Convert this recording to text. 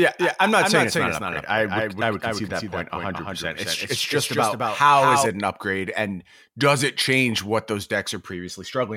Yeah, I'm not saying it's not an upgrade. I would I would concede that point 100%. It's it's just about how is it an upgrade and does it change what those decks are previously struggling